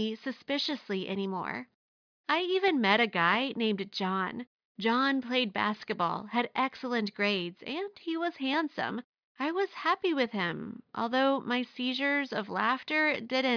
me suspiciously anymore. I even met a guy named John. John played basketball, had excellent grades, and he was handsome. I was happy with him, although my seizures of laughter didn't